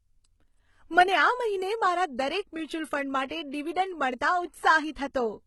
મને આ મહિને મારા દરેક મ્યુચ્યુઅલ ફંડ માટે ડિવિડન્ડ મળતાં ઉત્સાહિત હતો.